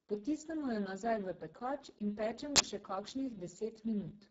Potisnemo jo nazaj v pekač in pečemo še kakšnih deset minut.